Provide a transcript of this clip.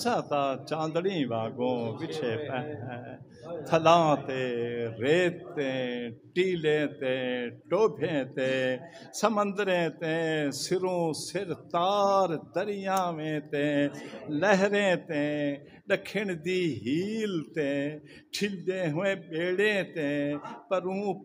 असा चांदनी चांदड़ी पिछे बिछे थलां ते रेत ते टीले ते टोभे ते समंदरें ते सिरों सिर तार दरिया में ते लहरें ते दखिण दी हील ते ठिल्दे हुए बेड़े ते परूं